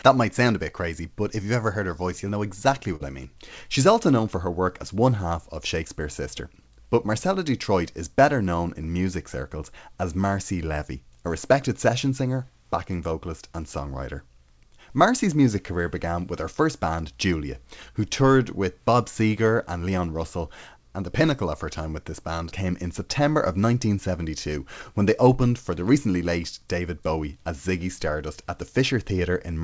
That might sound a bit crazy, but if you've ever heard her voice, you'll know exactly what I mean. She's also known for her work as one half of Shakespeare's Sister. But Marcella Detroit is better known in music circles as Marcy Levy, a respected session singer, backing vocalist, and songwriter. Marcy's music career began with her first band, Julia, who toured with Bob Seger and Leon Russell. And the pinnacle of her time with this band came in September of 1972 when they opened for the recently late David Bowie as Ziggy Stardust at the Fisher Theatre in